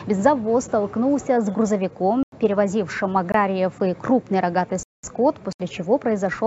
Бензовоз столкнулся с грузовиком, перевозившим аграриев и крупный рогатый скот, после чего произошел